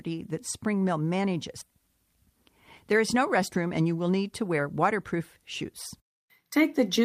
that Spring Mill manages. There is no restroom, and you will need to wear waterproof shoes. Take the Judah